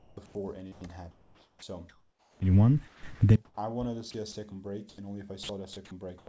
before anything happened. So 81. I wanted to see a second break, and only if I saw that second break, I